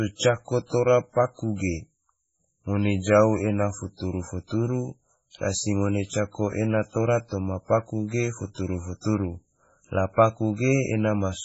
cako tora paku ge, ngone jau ena fturu-fturu, rasi ngone cako ena tora toma paku ge fturu-fturu, la paku ge ena masusu